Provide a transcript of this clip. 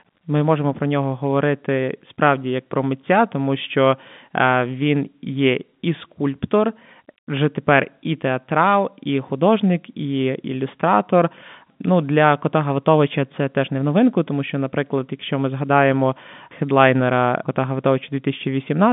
Ми можемо про нього говорити справді як про митця, тому що е, він є і скульптор, вже тепер і театрал, і художник, і ілюстратор ну для кота Гаватовича це теж не в новинку, тому що, наприклад, якщо ми згадаємо хедлайнера кота Гаватовича 2018